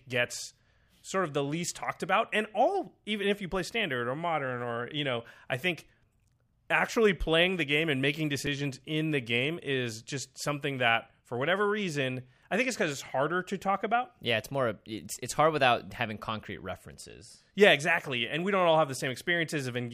gets sort of the least talked about and all even if you play standard or modern or you know i think actually playing the game and making decisions in the game is just something that for whatever reason i think it's because it's harder to talk about yeah it's more it's, it's hard without having concrete references yeah exactly and we don't all have the same experiences of in